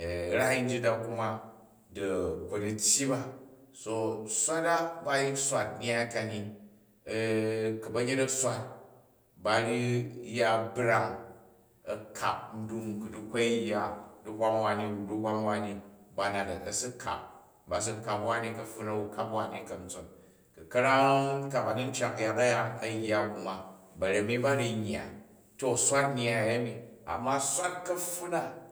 Rai njit a kuma di ku ni tyyi ba so swat a ba yin swat nnyyai ka ni. Ku̱ banyet a swat, ba ru̱ ya bra̱ng, a̱ kap dung ku̱ dikwoi yya, dihnam wani bu dihwam wani ba nat a sikap ba si kap wani kapfun, a̱wo si kap wani kantsan ku̱ ka̱ram ka bani n ak yak a̱ya a̱jya kuna ba̱ra̱mi ba ru nyya. To swat, nnyyai ya yani, amma swat kapfun na